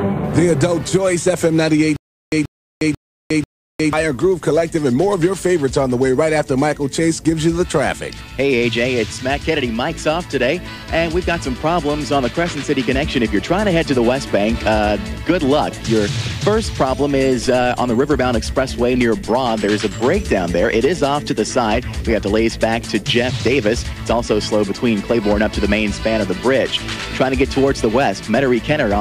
The Adult Choice, FM 98 Fire, Groove Collective, and more of your favorites on the way right after Michael Chase gives you the traffic. Hey, AJ, it's Matt Kennedy. Mike's off today, and we've got some problems on the Crescent City connection. If you're trying to head to the West Bank, uh, good luck. Your first problem is uh, on the Riverbound Expressway near Broad. There is a breakdown there. It is off to the side. We have delays back to Jeff Davis. It's also slow between Claiborne up to the main span of the bridge. Trying to get towards the west, Metairie Kenner on